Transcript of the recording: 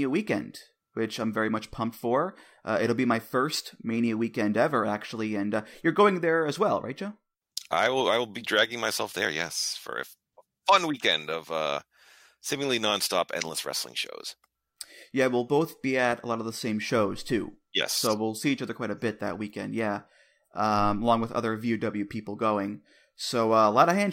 weekend, which I'm very much pumped for. Uh, it'll be my first Mania weekend ever, actually. And uh, you're going there as well, right, Joe? I will. I will be dragging myself there. Yes, for a fun weekend of uh, seemingly nonstop, endless wrestling shows. Yeah, we'll both be at a lot of the same shows too. Yes. So we'll see each other quite a bit that weekend. Yeah, um, along with other VOW people going. So uh, a lot of